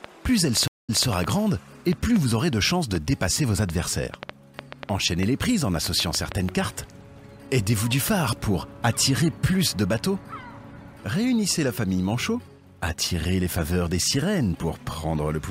Plus elle sera grande et plus vous aurez de chances de dépasser vos adversaires. Enchaînez les prises en associant certaines cartes. Aidez-vous du phare pour attirer plus de bateaux. Réunissez la famille Manchot attirez les faveurs des sirènes pour prendre le